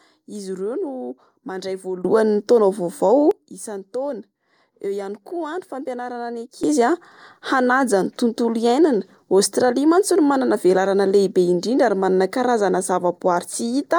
izy ireo no mandray voalohany ny taona vaovao isan-taona. Eo ihany koa ny fampianarana ny ankizy hanaja ny tontolo iainana. Australie mantsy no manana velarana lehibe indrindra ary manana karazana zavaboary tsy hita